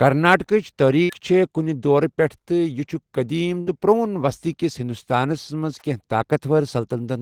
کرناٹکٕچ تٲریخ چھِ کُنہِ دورٕ پٮ۪ٹھ تہٕ یہِ چھُ قدیم تہٕ پرون وسطی کِس ہندوستانَس منٛز کینٛہہ طاقتور سلطنتن